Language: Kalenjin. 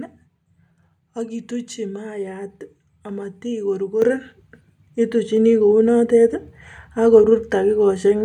aki tuchi mayaat ametikorkoren, ituchini kounotet ako rur dakikoshek